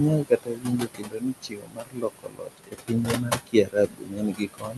inyal kata winjo kendo ni chiewo mar loko loch epinje mag kiarabu nenigi kony?